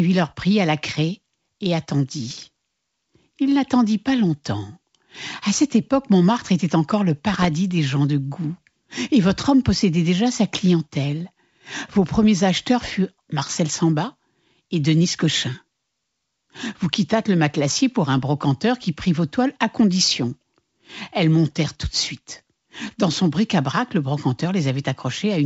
leur prix à la craie et attendit. Il n'attendit pas longtemps. À cette époque, Montmartre était encore le paradis des gens de goût, et votre homme possédait déjà sa clientèle. Vos premiers acheteurs furent Marcel Samba, et Denise Cochin. Vous quittâtes le matelassier pour un brocanteur qui prit vos toiles à condition. Elles montèrent tout de suite. Dans son bric-à-brac, le brocanteur les avait accrochées à une